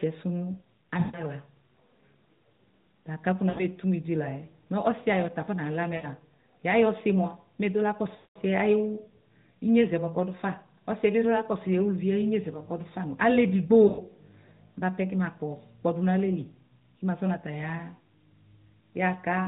ɔsiɛsʋ nʋ miaɣla, laka kʋ nabetʋmɩ dui layɛ mɛ ɔsiayɔ tafɔ nalɛ amɛ layɛ. Yayɔ ɔsi mʋa mɛ edola kɔsʋ ɔsiɛ ayʋ inyezɛ bʋakʋ ɔdʋfa. Ɔsiɛbi edola kɔsʋ yɛ ʋlʋvie ayʋ inyezɛ kɔdʋfa nʋ alɛ edigbo bapɛ kimakpɔdʋ nalɛli kimazɔ nʋ ataya yaka